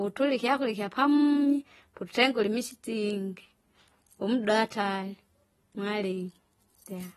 potuli ikyakurya ikyapamunyi, potutengule imisitingi, umda atae, mwaling'i.